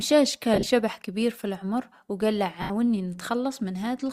مشا شكى لشبح كبير في العمر و قاله عاوني نتخلص من هاذ